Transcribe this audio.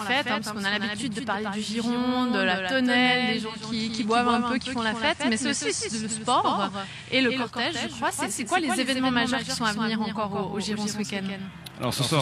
la fête, hein, parce qu'on a l'habitude de parler du Giron, de la tonnelle, des gens qui, boivent un peu, qui font la fête, mais c'est aussi le sport et le cortège, je crois. C'est quoi les événements majeurs qui sont à venir encore au, au Giron ce week-end Alors ce soir,